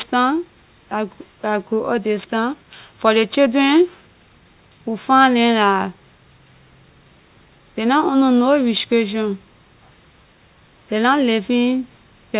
time la gr- la grow up this time for ley children we find neh la ley na under no restriction ley na living